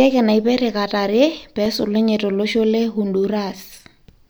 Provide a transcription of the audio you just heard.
naipere katare pesulunye tolosho le Honduras.